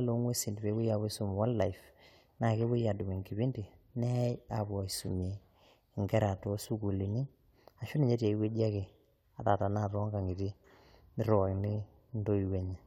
loo ng'wesin peepoi aapo aisom wildlife naa kepoi aadumu enkipindi neeai aapo aisomie inkera too sukulini ashu ninye te weji ake, ata tanaa too inkang'itie neiruwakini intoiwo enye